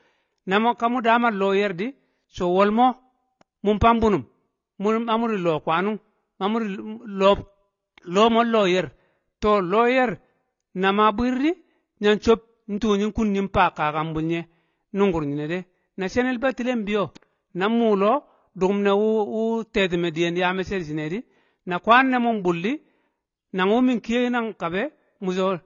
nama kamu̱ dam an lo̱ ye̱rr di, wolmo̱ mun fang bunu̱m mu̱-mamu̱ di̱ loo̱ kwanu̱ng mamu̱ di- lo- lomo loo yerr To, loo ye̱rr na ma bwiir di, yan chop tu̱ nyi̱̣n fa kakambu̱l nye in nu̱ngu̱r nyine de, na she̱ni̱ buttile nbiyo̱ na mu̱ loo duku̱m ne wu te̱time̱ diye̱n ya me̱cce̱ dịshi̱n ne di na kwan neme̱ mbuldi̱, nang wu̱ nan kiye̱ nang kube, numba